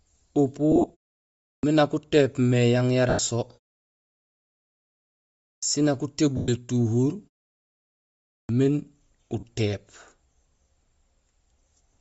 Upu miin nak utéép mé yang yara so; siin nak utébuul étuhur miin utéép